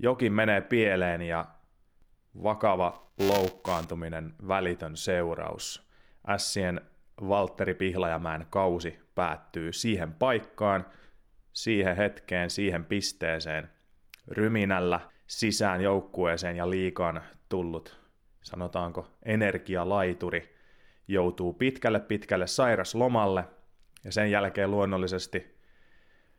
jokin menee pieleen ja vakava loukkaantuminen välitön seuraus. Ässien Valtteri Pihlajamäen kausi päättyy siihen paikkaan, siihen hetkeen, siihen pisteeseen. Ryminällä sisään joukkueeseen ja liikan tullut, sanotaanko, energialaituri joutuu pitkälle pitkälle sairaslomalle ja sen jälkeen luonnollisesti